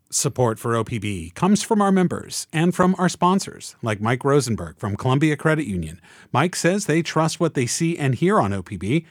Support for OPB comes from our members and from our sponsors, like Mike Rosenberg from Columbia Credit Union. Mike says they trust what they see and hear on OPB,